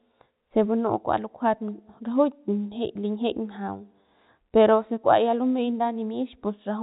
se bunu kua lukjuat rajuik nji linjik njaung pero si kua ya lumey ndan nimix pus rajuik